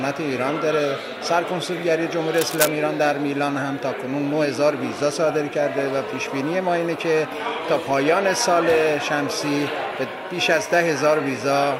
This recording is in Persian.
ایران داره سرکنسولگری جمهوری اسلامی ایران در میلان هم تا کنون 9000 ویزا صادر کرده و پیش بینی ما اینه که تا پایان سال شمسی به بیش از 10000 ویزا